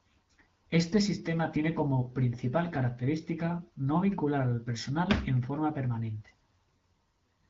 Este sistema tiene como principal característica, no vincular al personal en forma permanente.